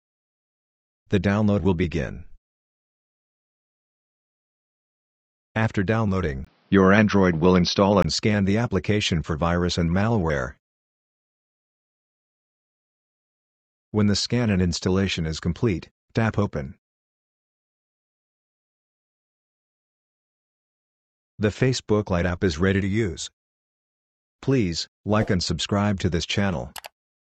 The download will begin. After downloading, your Android will install and scan the application for virus and malware. When the scan and installation is complete, tap Open. The Facebook Lite app is ready to use. Please, like and subscribe to this channel.